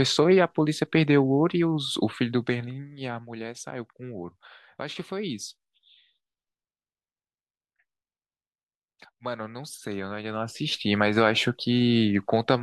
professor e a polícia perderam o ouro e os- o filho do Berlim e a mulher saiu com o ouro. Eu acho que foi isso. Mano, eu não sei, eu ainda não assisti, mas eu acho que conta